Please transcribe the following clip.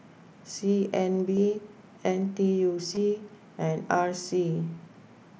C N B N T U C and R C